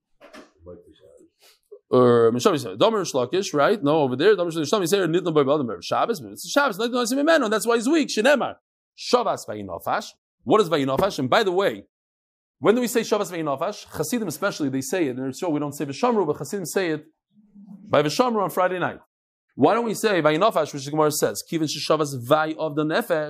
or Mishami Domer shlokish, right? No, over there, Domer Shlakish, Shlakish, Nidlam by Baladim, Shabbos, but it's Shabbos, not Nosim Emmanuel, that's why he's weak, Shinemar. Shavas Vayinofash. What is Vayinofash? And by the way, when do we say Shavas Vayinofash? Hasidim especially, they say it, and so we don't say Vishamru, but Hasidim say it by Vishamru on Friday night. Why don't we say Vayinofash, which the Gemara says, Kivin Shavas Vay of the Nefesh?